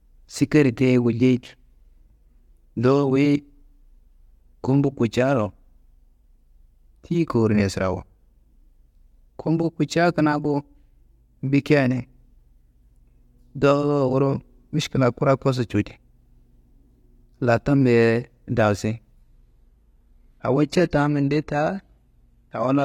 sukkari te gulcei, dowo wuyi, gumbu kutcaro ti kowurunia sirawu, gumbu kutca kina ku bikia adi, dowo wuro miškila kura kosu cuwudi, lattambeye dawusi, awo ca ta minde ta awo